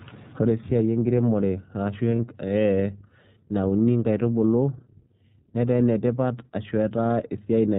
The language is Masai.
ore esiai enkiremore ashu ee ee nauni nkaitubulu, netaa ene tipat ashu etaa esiai